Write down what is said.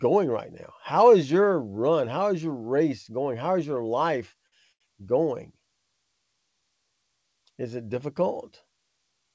going right now? How is your run? How is your race going? How is your life going? Is it difficult?